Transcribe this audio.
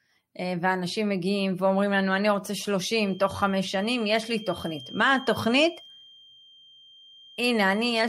אה, ואנשים מגיעים ואומרים לנו, אני רוצה 30 תוך חמש שנים, יש לי תוכנית. מה התוכנית? הנה, אני, יש